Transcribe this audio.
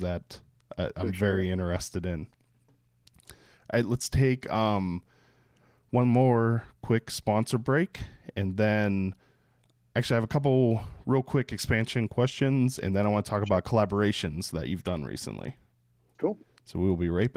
that I, am very interested in. All right, let's take um, one more quick sponsor break, and then Actually, I have a couple real quick expansion questions, and then I want to talk about collaborations that you've done recently. Cool. So we will be right